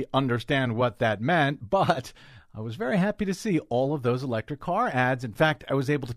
understand what that meant, but I was very happy to see all of those electric car ads. In fact, I was able to